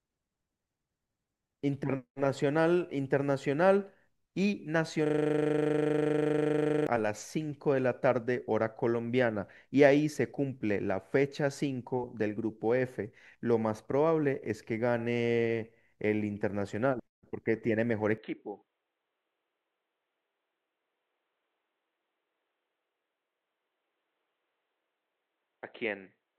Internacional, Internacional y Nacional a las 5 de la tarde, hora colombiana, y ahí se cumple la fecha 5 del grupo F. Lo más probable es que gane el Internacional, porque tiene mejor equipo. ¿A quién?